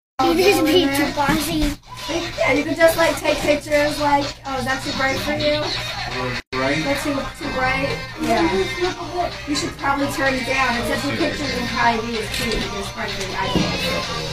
you just be too bossy. Yeah, you could just like take pictures like, oh, is that too bright for you. Bright. That's too, too bright. Yeah. You should probably turn it down. Except for pictures in high view is too, because frankly, I